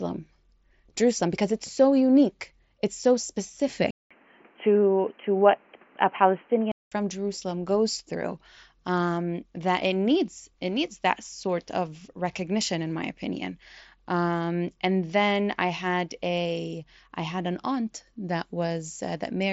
Jerusalem, because it's so unique, it's so specific to to what a Palestinian from Jerusalem goes through. Um, that it needs it needs that sort of recognition, in my opinion. Um, and then I had a I had an aunt that was uh, that